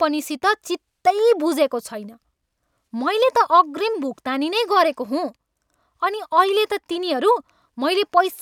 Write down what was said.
कम्पनीसित चित्तै बुझेको छैन। मैले त अग्रिम भुक्तानी नै गरेको हुँ, अनि अहिले त तिनीहरू मैले पैसा